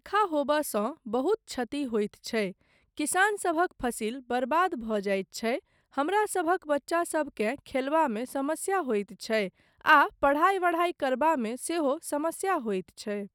होमयसँ बहुत क्षति होइत छै किसानसभक फसिल बर्बाद भऽ जाइत छै हमरासभक बच्चासबकेँ खेलबामे समस्या होइत छै आ पढाइ वढाइ करबामे सेहो समस्या होइत छै।